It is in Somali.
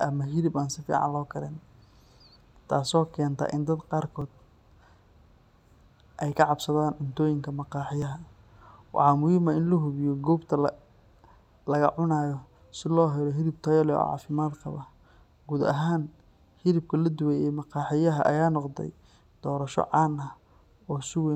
ama hilib aan si fiican loo karin, taasoo keenta in dad qaarkood ay ka cabsadaan cuntooyinka maqaaxiyaha. Waxaa muhiim ah in la hubiyo goobta laga cunayo, si loo helo hilib tayo leh oo caafimaad qaba. Guud ahaan, hilibka la dubay ee maqaaxiyaha ayaa noqday doorasho caan ah oo si weyn